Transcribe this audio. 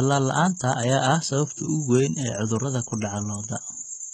Tallaal la'aanta ayaa ah sababta ugu weyn ee cudurrada ku dhaca lo'da.